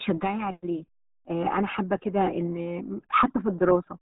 وتشجعي عليه آه انا حابة كده ان حتى في الدراسة